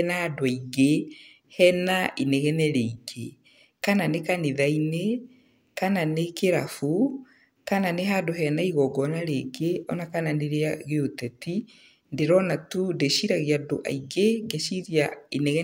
hena andũ aingĩ, hena inegene rĩingĩ. Kana nĩ kanitha-inĩ, kana nĩ kĩrabu, kana nĩ handũ hena igongona rĩngĩ, ona kana nĩ rĩa gĩũteti, ndĩrona tu ndĩciragia andũ aingĩ, ngeciria inegene